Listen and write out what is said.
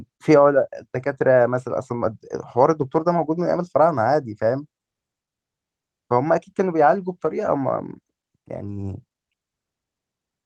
في علا- دكاتره مثلا اصلا الد- حوار الدكتور ده موجود من ايام الفراعنه عادي فاهم فهم اكيد كانوا بيعالجوا بطريقه ما يعني